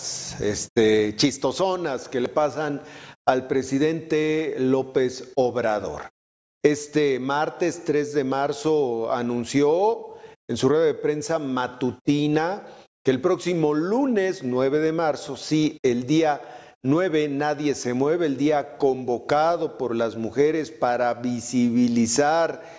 este, chistosonas que le pasan al presidente López Obrador. Este martes 3 de marzo anunció en su rueda de prensa matutina que el próximo lunes 9 de marzo, sí, el día 9 Nadie se mueve, el día convocado por las mujeres para visibilizar